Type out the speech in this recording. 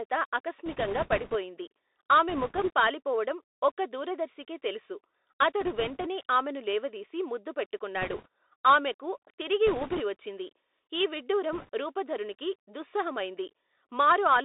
అకస్మికంగా పడిపోయింది ఆమె ముఖం పాలిపోవటం ఒక్క దూరదర్శికే తెలుసు అతడు వెంటనే ఆమెను లేవదీసి ముద్దు పెట్టుకున్నాడు ఆమెకు తిరిగి ఊపిరి వచ్చింది ఈవిడ్డూరం రూపధరునికి దుస్సుహమైంది మారు